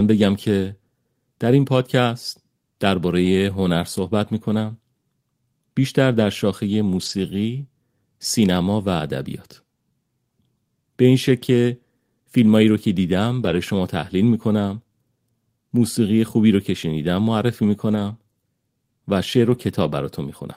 بگم که در این پادکست درباره هنر صحبت میکنم بیشتر در شاخه موسیقی، سینما و ادبیات. به این شکل که فیلمایی رو که دیدم برای شما تحلیل میکنم موسیقی خوبی رو که شنیدم معرفی میکنم و شعر و کتاب براتون میخونم